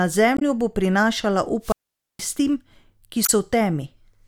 zemljo bo prinašala tistim, ki so v temi!